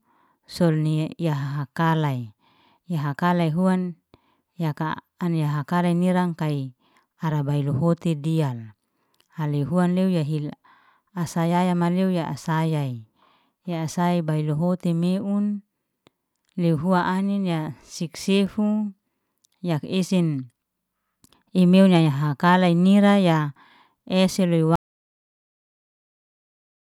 solnia yaha ha kalay, ya hakalay huan yaka an ya hakalay niran kai ara bay low huti dialhale huan lew ya hil asayaya maleo ya asayaa'i, ya sai bailu huti meun, lew hua anin ya sik sefu yak isin i meun yaya hakalay nira ya eselew